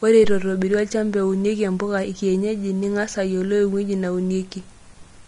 Ore eto etueitobiri olchamba ounieki mbuka ekienyeji, ning'as ayiolou eng'ueji naunieki.